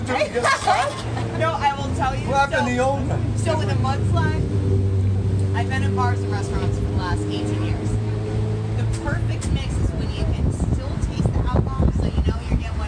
do? no, I will tell you. What happened so, the old So with a mudslide, I've been in bars and restaurants for the last 18 years. The perfect mix is when you can still taste the alcohol, so you know you're getting what